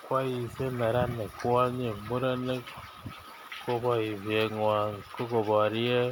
Boisiek, neranik, kwonyik, murenik ko boisiengwai koborie